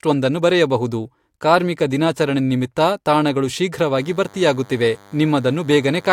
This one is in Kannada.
ವೊಂದನ್ನು ಬರೆಯಬಹುದು " ಕಾರ್ಮಿಕ ದಿನಾಚರಣೆ ನಿಮಿತ್ತ ತಾಣಗಳು ಶೀಘ್ರವಾಗಿ ಭರ್ತಿಯಾಗುತ್ತಿವೆ !ನಿಮ್ಮದನ್ನು ಬೇಗನೇ